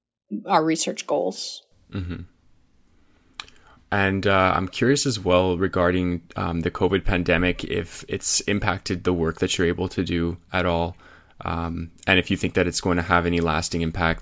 our research goals. Mm-hmm. And uh, I'm curious as well regarding um, the COVID pandemic, if it's impacted the work that you're able to do at all, um, and if you think that it's going to have any lasting impacts